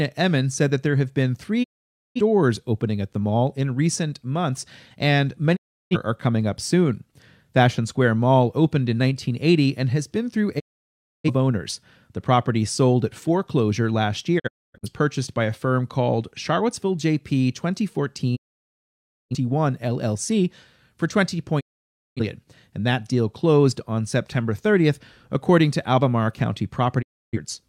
Emin said that there have been three stores opening at the mall in recent months, and many are coming up soon. Fashion Square Mall opened in 1980 and has been through of owners. The property sold at foreclosure last year and was purchased by a firm called Charlottesville JP 2014 C21 LLC for 20.2 million, and that deal closed on September 30th, according to Albemarle County property records.